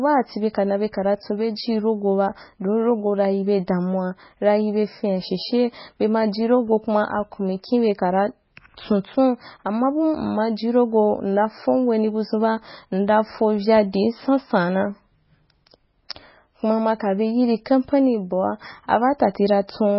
baati beka dan bena tsunbeji rogoba, don rogo ra yibe dan muwai ra yibe fen’asheshe bema ji rogo kuma akunmi kiube kara tsantsun amma bum m majirogo nna kom wenì bu zunba, nda fovya dim sansanna, kuma makabi yi kam peni boa, abatati ratsun